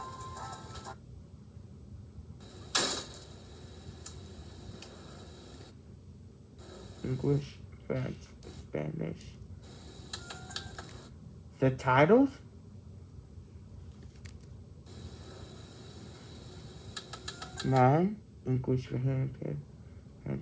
English, French, Spanish. The titles? Nine, English for him, French,